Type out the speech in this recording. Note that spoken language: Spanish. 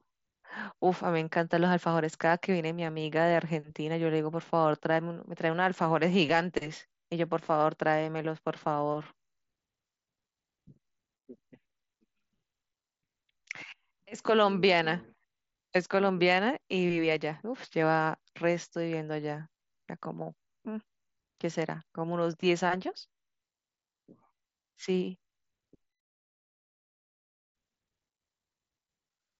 Uf, a mí me encantan los alfajores. Cada que viene mi amiga de Argentina, yo le digo, por favor, tráeme un- me trae unos alfajores gigantes. Y yo, por favor, tráemelos, por favor. Es colombiana, es colombiana y vive allá. Uf, lleva resto viviendo allá. Ya como, mm, ¿qué será? ¿Como unos 10 años? Sí,